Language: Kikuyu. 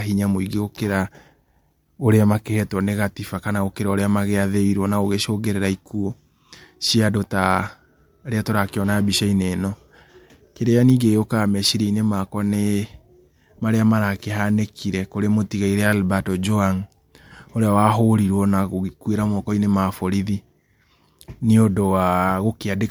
hinya mũingĩ gũkĩra ũrĩa mahekĩtwo nĩ gatiba, kana gũkĩra ũrĩa magĩathĩirwo na gũcũngĩrĩra ikuũ cia andũ ta arĩa tũrakĩona mbica-inĩ ĩno. Kĩrĩa ningĩ gĩũkaga meciria-inĩ makwa nĩ marĩa marakĩhanĩkire kũrĩ mũtigaire Albert Ojwang, ũrĩa wahũrirwo na gũgĩkuĩra moko-inĩ ma borithi, nĩ ũndũ wa gũkĩandĩka